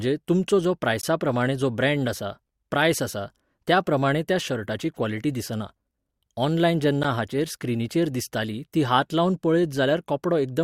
तुमचो जो प्रायसाप्रमाणें जो ब्रँड आसा, प्रायस आसा, त्याप्रमाणें त्या शर्टाची क्वालिटी दिसना. ऑनलायन जेन्ना हाचेर, स्क्रिनीचेर दिसताली ती हात लावून पळयत जाल्यार कपडो एकदम